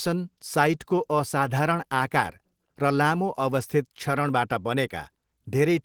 म्यासन साइटको असाधारण आकार र लामो अवस्थित क्षरणबाट बनेका धेरै